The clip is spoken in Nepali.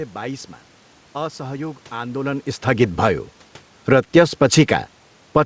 बाइसमा असहयोग आन्दोलन स्थगित भयो र त्यसपछिका